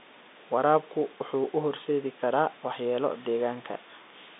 Waraabku wuxuu u horseedi karaa waxyeelo deegaanka.